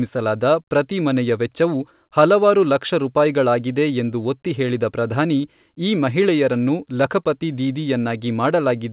ನಿರ್ಮಿಸಲಾದ ಪ್ರತಿ ಮನೆಯ ವೆಚ್ಚವು ಹಲವಾರು ಲಕ್ಷ ರೂಪಾಯಿಗಳಾಗಿದೆ ಎಂದು ಒತ್ತಿಹೇಳಿದ ಪ್ರಧಾನಿ ಈ ಮಹಿಳೆಯರನ್ನು ಲಖಪತಿ ದೀದಿ ಯನ್ನಾಗಿ ಮಾಡಲಾಗಿದೆ